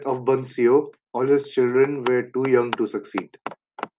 of Bunseo, all his children were too young to succeed.